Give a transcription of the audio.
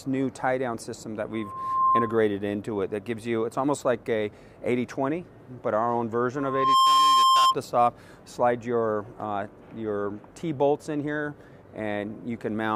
new tie down system that we've integrated into it that gives you, it's almost like a 80-20, but our own version of 80-20. You just pop this off, slide your, uh, your T-bolts in here, and you can mount